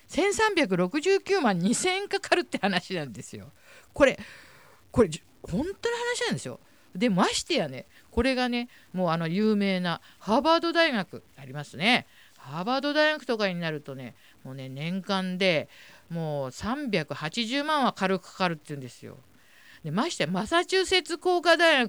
1369万2000円かかるって話なんですよ。これこれ本当の話なんですよ。で、ましてやね、これがね、もうあの有名なハーバード大学ありますね。ハーバード大学とかになるとね、もうね、年間でもう380万は軽くかかるって言うんですよ。でましてマサチューセッツ工科大学